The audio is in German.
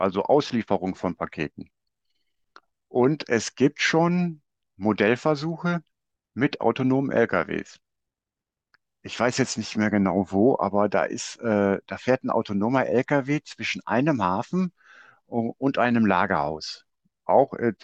also Auslieferung von Paketen. Und es gibt schon Modellversuche mit autonomen LKWs. Ich weiß jetzt nicht mehr genau wo, aber da ist, äh, da fährt ein autonomer LKW zwischen einem Hafen u- und einem Lagerhaus. Auch äh,